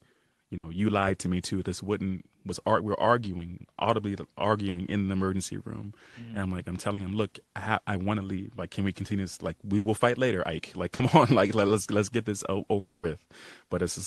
You know, you lied to me too. This wouldn't was art. We we're arguing audibly, arguing in the emergency room. Mm. And I'm like, I'm telling him, look, I ha- I want to leave. Like, can we continue this? Like, we will fight later, Ike. Like, come on, like let, us let's get this o- over with. But it's just